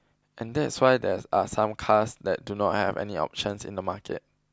and that's why there are some cars that do not have any options in the market